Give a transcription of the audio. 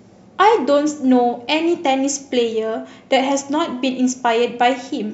I don't know any tennis player that has not been inspired by him